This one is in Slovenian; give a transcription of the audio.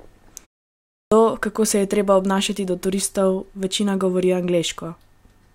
Vedo, kako se je treba obnašati do turistov, večina govori angleško.